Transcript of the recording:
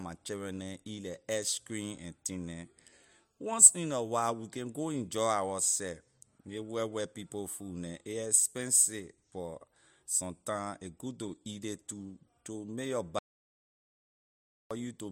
my children eat la ice cream and thing neh once in awhile we can go enjoy ourseh ley white white people food neh a expensive but sometime a good to eat ley too to make your body you to